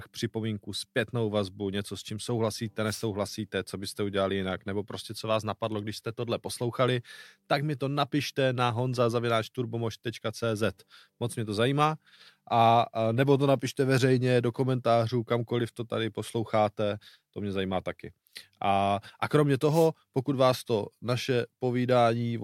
připomínku, zpětnou vazbu, něco s čím souhlasíte, nesouhlasíte, co byste udělali jinak, nebo prostě co vás napadlo, když jste tohle poslouchali, tak mi to napište na honzazavináčturbomož.cz. Moc mě to zajímá. A, a nebo to napište veřejně do komentářů, kamkoliv to tady posloucháte, to mě zajímá taky. A, a kromě toho, pokud vás to naše povídání o